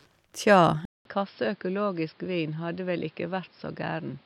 Tja, en kasse økologisk vin hadde vel ikke vært så gærent.